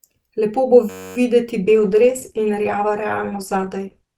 Lepo bo videti bel dres in rjava realnost zadaj.